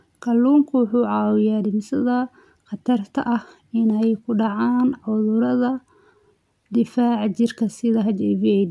Kalluunku wuxuu caawiyaa dhimista khatarta ah inay ku dhacaan cudurrada difaaca jirka sida HIV/AIDS.